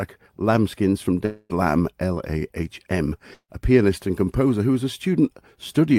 track Lambskins from Lahm, L A H M, a pianist and composer who was a student studying